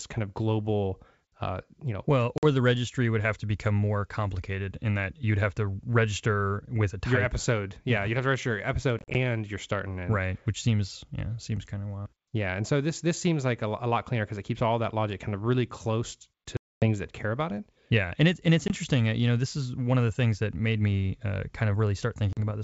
kind of global uh, you know. Well, or the registry would have to become more complicated in that you'd have to register with a type. Your episode, yeah, you'd have to register your episode and your starting it, right? Which seems yeah seems kind of wild. Yeah, and so this this seems like a, a lot cleaner because it keeps all that logic kind of really close to things that care about it. Yeah, and it's and it's interesting. Uh, you know, this is one of the things that made me uh, kind of really start thinking about this